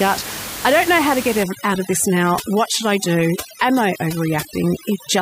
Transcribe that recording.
gut. I don't know how to get out of this now. What should I do? Am I overreacting? It just